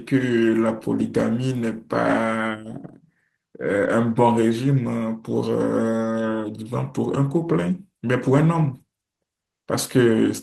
que la polygamie n'est pas euh, un bon régime euh, pour, euh, disons, pour un couple, hein, mais pour un homme. Parce que ce